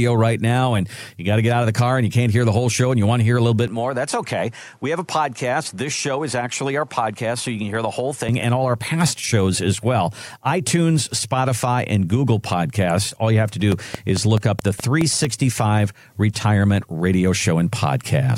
right now and you got to get out of the car and you can't hear the whole show and you want to hear a little bit more, that's okay. We have a podcast. This show is actually our podcast, so you can hear the whole thing and all our past shows as well. iTunes, Spotify, and Google Podcasts. All you have to do is look up the 365 Retirement Radio Show and Podcast.